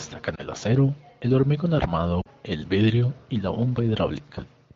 destacan el acero, el hormigón armado, el vidrio, y la bomba hidráulica.